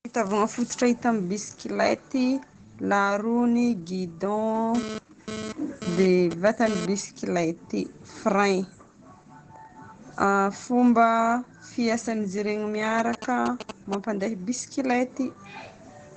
Fitaovagna fototra hita amin'ny bisikilety: laroue-ny, guidon dia vatan'ny bisikilety, frein. Fomba fiasan'izy regny miaraka mampandeha bisikilety.